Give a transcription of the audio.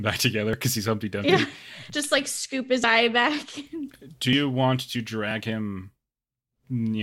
back together because he's Humpty Dumpty? Yeah. Just like scoop his eye back. do you want to drag him, you